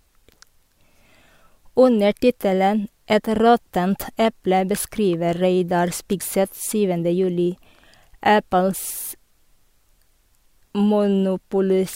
Under tittelen «Et råttent eple» beskriver Reidar Spigseth 7. juli Apples monopolistiske